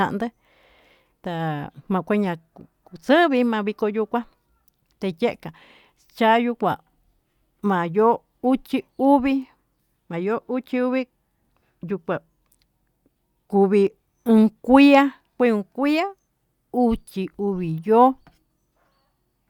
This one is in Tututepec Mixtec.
chandá ta'a makueña xuvii ña'a ndiko yuu kuá teyeka chayu kuá ma'a yó uxi uvii mayuu uxi uvii yuu kuá kuvii o'on kuiá kuion kuiá uxi uvii yo'ó